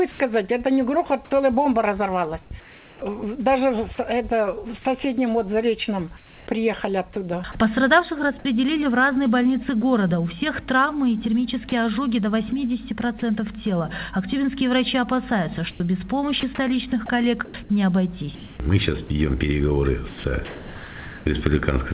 высказать. Это не грохот, целая бомба разорвалась. Даже это в соседнем вот Заречном приехали оттуда. Пострадавших распределили в разные больницы города. У всех травмы и термические ожоги до 80% тела. Актюбинские врачи опасаются, что без помощи столичных коллег не обойтись. Мы сейчас ведем переговоры с республиканской